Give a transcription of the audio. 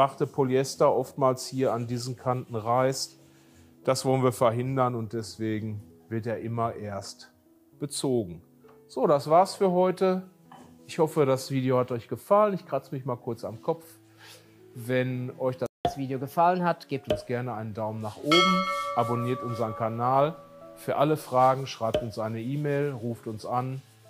Polyester oftmals hier an diesen Kanten reißt. Das wollen wir verhindern und deswegen wird er immer erst bezogen. So, das war's für heute. Ich hoffe, das Video hat euch gefallen. Ich kratze mich mal kurz am Kopf. Wenn euch das Video gefallen hat, gebt uns gerne einen Daumen nach oben, abonniert unseren Kanal. Für alle Fragen schreibt uns eine E-Mail, ruft uns an